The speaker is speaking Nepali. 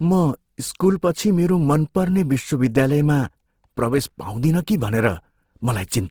म स्कुलपछि मेरो मनपर्ने विश्वविद्यालयमा प्रवेश पाउँदिन कि भनेर मलाई चिन्ता